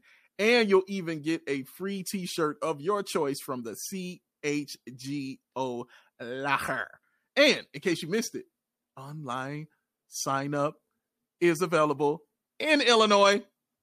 and you'll even get a free T-shirt of your choice from the CHGO Lacher. And in case you missed it, online sign up is available in Illinois.